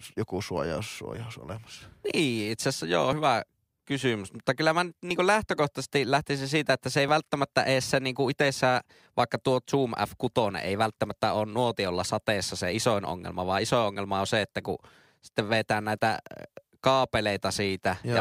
joku suojaus, suojaus olemassa? Niin, itse asiassa joo, hyvä kysymys. Mutta kyllä mä niin lähtökohtaisesti lähtisin siitä, että se ei välttämättä edes se niin itse vaikka tuo Zoom F6 ei välttämättä ole nuotiolla sateessa se isoin ongelma, vaan iso ongelma on se, että kun sitten vetää näitä kaapeleita siitä Joo. ja